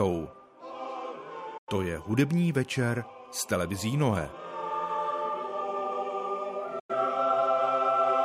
To je hudební večer s televizí Noé.